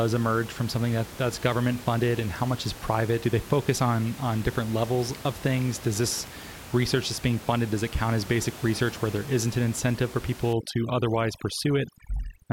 does emerge from something that that's government funded and how much is private do they focus on on different levels of things does this research that's being funded does it count as basic research where there isn't an incentive for people to otherwise pursue it and